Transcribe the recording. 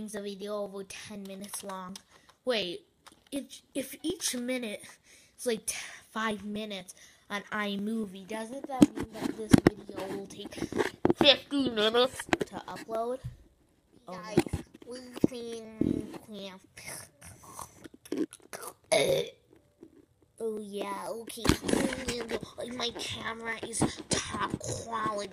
the video over 10 minutes long. Wait, it, if each minute is like five minutes on iMovie, doesn't that mean that this video will take 50 minutes to upload? Oh, Guys, we can. Yeah yeah, okay. My camera is top quality